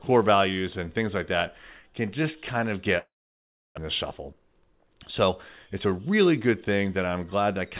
core values and things like that can just kind of get the shuffle. So it's a really good thing that I'm glad that